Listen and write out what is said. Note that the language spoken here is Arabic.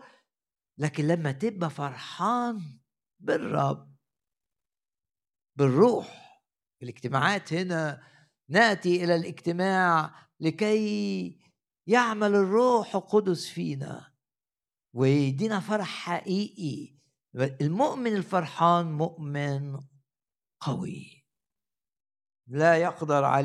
لكن لما تبقى فرحان بالرب بالروح الاجتماعات هنا ناتي الى الاجتماع لكي يعمل الروح القدس فينا ويدينا فرح حقيقي المؤمن الفرحان مؤمن قوي لا يقدر